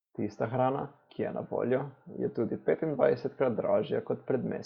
Tista hrana, ki je na voljo, je tudi petindvajsetkrat dražja kot pred